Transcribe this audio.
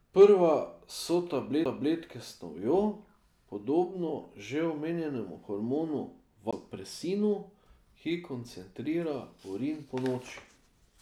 Prva so tabletke s snovjo, podobno že omenjenemu hormonu vazopresinu, ki koncentrira urin ponoči.